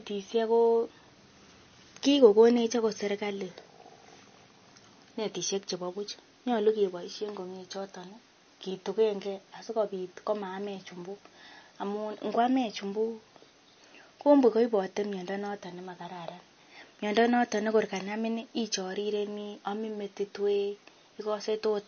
Netishek ko kigokonech agot serkalit netishhek chebo buch. Nyolu keboishen komye choto ketugenge asikobit komaamech mbu amun ingwamech mbu, ko mbu koibote miondo noton nemakararan. Miando noton ne korkanamin ichorireni, amin metit wee, ogose tot